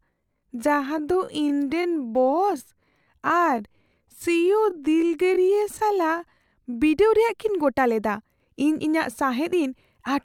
ᱡᱟᱦᱟᱸ ᱫᱚ ᱤᱧᱨᱮᱱ ᱵᱚᱥ ᱟᱨ ᱥᱤᱭᱳ ᱫᱤᱞᱜᱟᱹᱨᱤᱭᱟᱹ ᱥᱟᱞᱟᱜ ᱵᱤᱰᱟᱹᱣ ᱨᱮᱭᱟᱜ ᱠᱤᱱ ᱜᱚᱴᱟ ᱞᱮᱫᱟ ᱾ ᱤᱧ ᱤᱧᱟᱹᱜ ᱥᱟᱦᱮᱫ ᱤᱧ